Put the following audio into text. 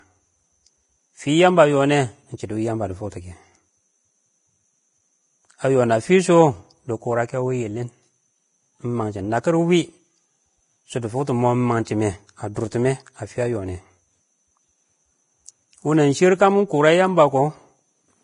fɪɪ yəmbə ə yɔnɛ ɪng shɪdʊ yəmbə dɪ fʊktʊ kɛ, ə yɔɔn ə fɪshʊ, dɪ kʊrə wɪ yɪlɪn, ɪng məngshɪn nəkɪr wɪ, shɪdɪ fʊktɔ ɪng mɔ ɪng məngshɪnɛ, ə dʊrtɪm fɪ ə yɔnɛ, wʊnɛn shɪr ɪng kəmɪ kɔrə yə yəmbəkɔ,